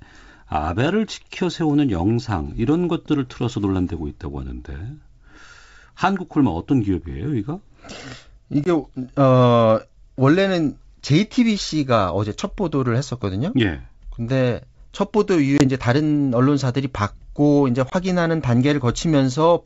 아베를 지켜 세우는 영상 이런 것들을 틀어서 논란되고 있다고 하는데 한국 콜마 어떤 기업이에요, 이거 이게 어 원래는 JTBC가 어제 첫 보도를 했었거든요. 예. 근데 첫 보도 이후에 이제 다른 언론사들이 받고 이제 확인하는 단계를 거치면서